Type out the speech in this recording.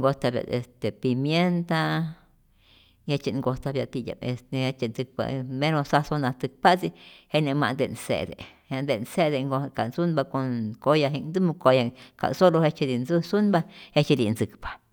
nkojtapya't este pimienta y jejtzye't nkojtapya titya'p y jejtzye't ntzäkpa mejor sasonatzäkpa'tzi, jenyap ma'nte't se'te, ma'nte't se'te, nkoj ka't sunpa con koyaji'ktumä koyaji'k. ka solo jejtzye tzutz sunpa jejtzye'ti't ntzäkpa.